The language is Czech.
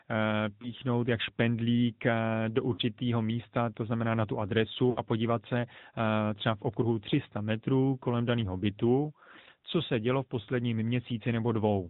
píchnout jak špendlík uh, do určitého místa, to znamená na tu adresu a podívat se uh, třeba v okruhu 300 metrů kolem daného bytu, co se dělo v posledním měsíci nebo dvou.